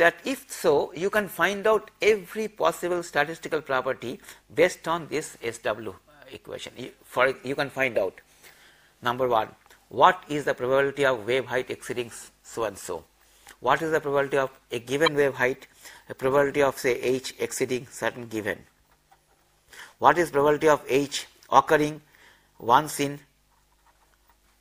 that if so, you can find out every possible statistical property based on this SW equation. You, for you can find out number 1 what is the probability of wave height exceeding so and so what is the probability of a given wave height a probability of say h exceeding certain given what is probability of H occurring once in